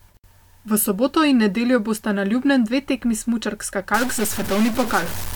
V soboto in nedeljo bosta na Ljubnem dve tekmi smučark skakalk za svetovni pokal.